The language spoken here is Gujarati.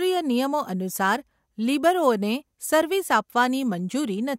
નિયમો અનુસાર, લિબરોને સર્વિસ આપવાની મંજૂરી